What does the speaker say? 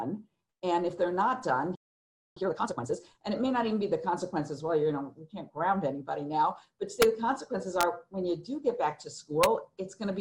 done and if they're not done, here are the consequences. And it may not even be the consequences, well, you know, we can't ground anybody now, but say the consequences are when you do get back to school, it's going to be